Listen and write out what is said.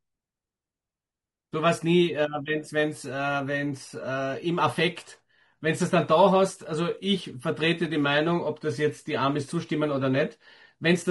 Sowas nie, äh, wenn's, wenn's, äh, wenn's äh, im Affekt, wenn's das dann da hast, also ich vertrete die Meinung, ob das jetzt die Amis zustimmen oder nicht, wenn's